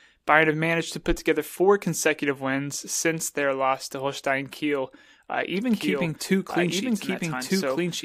Bayern have managed to put together four consecutive wins since their loss to Holstein Kiel, uh, even keeping two clean sheets in that time. So,